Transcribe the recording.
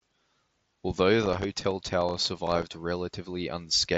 Although the hotel tower survived relatively unscathed,